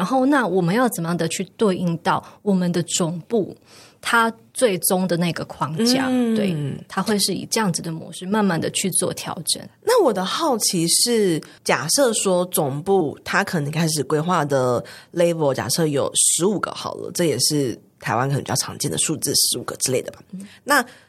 后，那我们要怎么样的去对应到我们的总部？它最终的那个框架，对，它会是以这样子的模式慢慢的去做调整。那我的好奇是，假设说总部它可能开始规划的 level，假设有十五个好了，这也是台湾可能比较常见的数字，十五个之类的吧。那